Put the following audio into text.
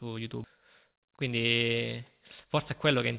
su YouTube. Quindi forse è quello che